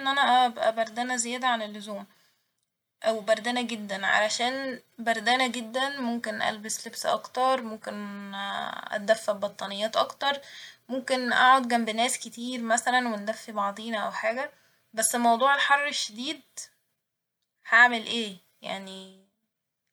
إن أنا أبقى بردانة زيادة عن اللزوم أو بردانة جدا علشان بردانة جدا ممكن ألبس لبس أكتر ممكن أتدفى ببطانيات أكتر ممكن أقعد جنب ناس كتير مثلا وندفي بعضينا او حاجة ، بس موضوع الحر الشديد هعمل ايه ، يعني